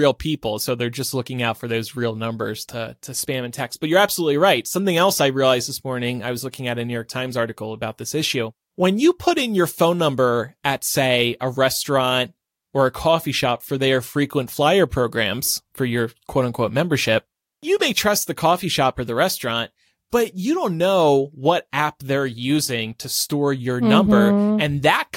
real people, so they're just looking out for those real numbers to to spam and text. But you're absolutely right. Something else I realized this morning, I was looking at a New York Times article about this issue. When you put in your phone number at say a restaurant or a coffee shop for their frequent flyer programs for your quote unquote membership, you may trust the coffee shop or the restaurant but you don't know what app they're using to store your mm-hmm. number. And that